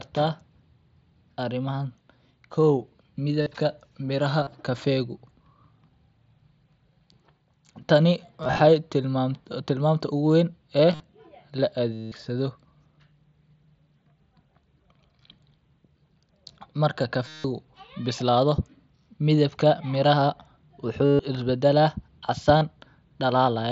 arimaha, kow, midibka beeraha kaeegu, Tani wa timamtu ugu weyn ee laadegsadho. Marka kaeegu bislaaso midhibka miraha muxu iskubadalaa casaan dalaalaya